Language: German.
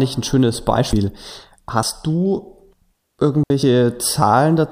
ich ein schönes Beispiel. Hast du irgendwelche Zahlen